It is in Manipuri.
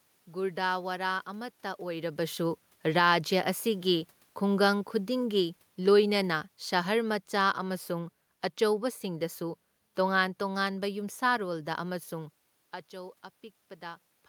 ꯒꯨꯔꯗꯋꯥꯔꯥ ꯑꯃꯇ ꯑꯣꯏꯔꯕꯁꯨ ꯔꯥꯖ꯭ꯌ ꯑꯁꯤꯒꯤ ꯈꯨꯡꯒꯪ ꯈꯨꯗꯤꯡꯒꯤ, ꯂꯣꯢꯅꯅ ꯁꯍꯔ ꯃꯆꯥ ꯑꯃꯁꯨꯡ ꯑꯆꯧꯕꯁꯤꯡꯗꯁꯨ ꯇꯣꯉꯥꯟ ꯇꯣꯉꯥꯟꯕ ꯌꯨꯝꯁꯥꯔꯣꯜꯗ ꯑꯃꯁꯨꯡ ꯑꯆꯧ ꯑꯄꯤꯛꯄꯗ